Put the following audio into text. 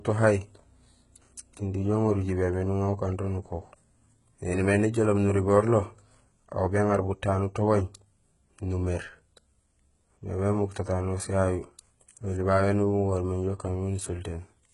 to hay, nujoow uŋorul jébébéni ukanto, éni may néjoloob nuriboor lo, aw béŋaar gutaan utogooñ, numéér, yo bémuk tatanos yayu, oli babé éni umugoor mé inja ukaan mémé nusontéén.